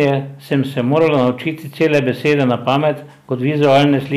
sem se morala naučiti cele besede na pamet, kot vizualne